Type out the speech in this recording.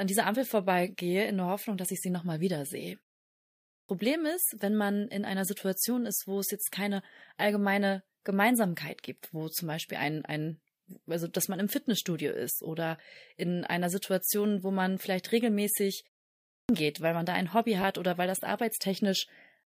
an dieser Ampel vorbeigehe in der Hoffnung, dass ich sie nochmal wiedersehe. Problem ist, wenn man in einer Situation ist, wo es jetzt keine allgemeine Gemeinsamkeit gibt, wo zum Beispiel ein, ein also dass man im Fitnessstudio ist oder in einer Situation, wo man vielleicht regelmäßig hingeht, weil man da ein Hobby hat oder weil das arbeitstechnisch,